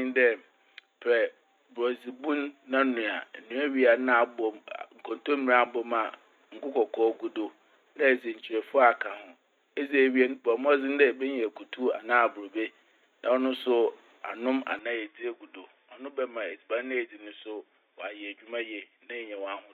nye dɛ borɛ - borɛrdze bun na noa. Enoa wie a na abom nkontomire abom a ngo kɔkɔɔ gu do na edze kyirefuwa aka ho. Edzi ewie no, bɔ mbɔdzen dɛ ebenya ekutu anaa abrobe. Ɔno so anom anaa edzi egu do. Ɔno bɛma edziban na edzi no so ɔayɛ edwuma yie na enya w'ahotɔ.